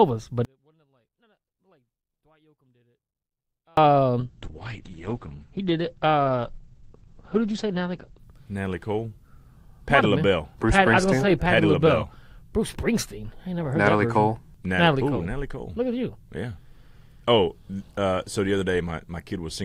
Elvis, but it wasn't like no, no, like Dwight Yoakam did it. Um, Dwight Yoakam. He did it. Uh, who did you say Natalie? Natalie Cole. Patti LaBelle. Bruce Pat, Springsteen. I was gonna say Patti, Patti LaBelle. LaBelle. Bruce Springsteen. I ain't never heard Natalie that Cole. Nat- Natalie Ooh, Cole. Natalie Cole. Look at you. Yeah. Oh, uh, so the other day my, my kid was singing